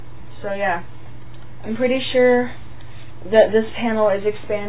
So yeah, I'm pretty sure that this panel is expanded